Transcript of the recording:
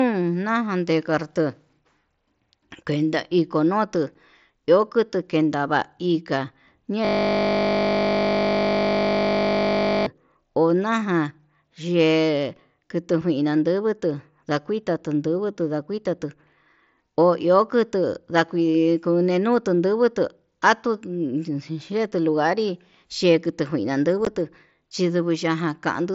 Chún najár dekatuu kuenta ikonutu kuenda kindava'a, hika ñeki kunaján yee kutuu njuina tandungutu ndakuita tunndugutu ndakuita tuu ohi kutuu, ndaki kundenuu tutu atuu yetin yeti n ngui yee kutuu ndeku andungutu, chinguo kundaga kanduu